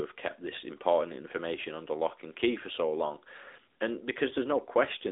have kept this important information under lock and key for so long and because there's no question